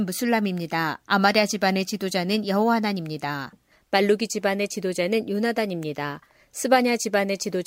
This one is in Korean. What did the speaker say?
무슬람입니다 아마랴 집안의 지도자는 여호하난입니다. 말루기 집안의 지도자는 요나단입니다. 스바냐 집안의 지도자는